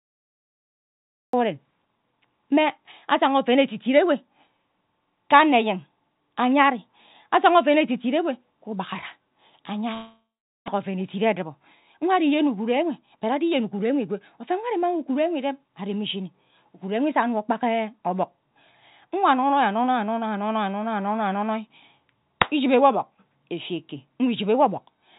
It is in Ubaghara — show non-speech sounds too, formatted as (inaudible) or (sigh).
sughuren mme azanga oven edit enwe ke anno enyen ayen ari azanga oven edit enwe ghe ubaghara anye oven idit edibo nwa ari inyen ugwure enw bot ari inyen ughuru enwe ikwo oven nwo ari iman uguru enwe irem ari mme ishini uguru enwe izan wo kpa (hesitation) obok nwo anonoyi anonoyi anonoyi anonoyi anonoyi anonoyi anonoyi (noise) ijubo wo obok efia eke nwi ijubo wo obok